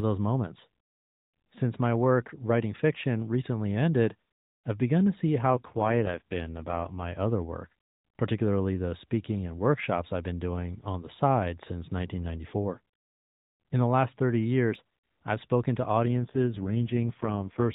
those moments. Since my work writing fiction recently ended, I've begun to see how quiet I've been about my other work, particularly the speaking and workshops I've been doing on the side since 1994. In the last 30 years, I've spoken to audiences ranging from first